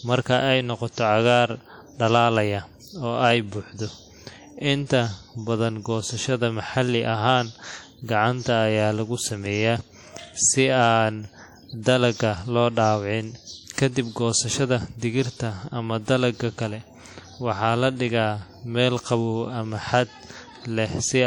marka ay noqoto cagaar dhalaalaya, oo ay buuxdo. Inta badan goosashada maxalli ahaan gacanta ayaa lagu sameeyaa, si aan dalagga loo dhaawicin. Kadib goosashada, digirta ama dalagga kale waxaa la dhigaa meel qabow ama hadh leh si